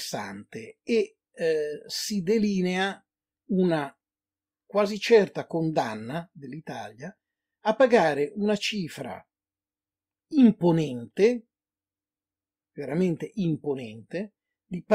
pressante e eh, si delinea una quasi certa condanna dell'Italia a pagare una cifra imponente, veramente imponente, di